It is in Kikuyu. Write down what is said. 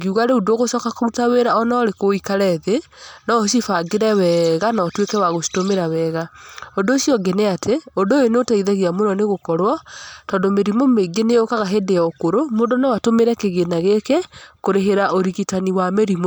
ũngĩuga ndũgũcoka kũruta wĩra ona ũrĩkũ wũikare thĩ, no ũcibangĩre wega na ũtuĩke wa gũcitũmĩra wega. Ũndũ ũcio ũngĩ nĩ atĩ ũndũ ũyũ nĩ ũteithagia mũno nĩ gũkorwo, tondũ mĩrimũ mĩingĩ nĩyũkaga hĩndĩ ya ũkũrũ mũndũ no atũmĩre kĩgĩna gĩkĩ kũrĩhĩra ũrigitani ta wa mĩrimũ